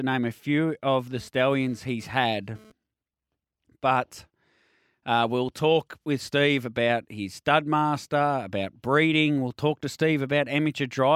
name a few of the stallions he's had. But uh, we'll talk with Steve about his stud master, about breeding. We'll talk to Steve about amateur driving.